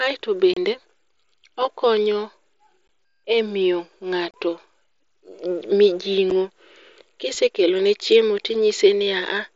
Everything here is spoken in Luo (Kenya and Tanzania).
Aeto bende okonyo e miyo ng'ato mijing'o. Kisekelone chiemo tinyise ni aa,